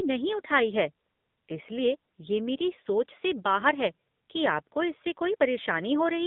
नहीं उठाई है, इसलिए ये मेरी सोच से बाहर है कि आपको इससे कोई परेशानी हो रही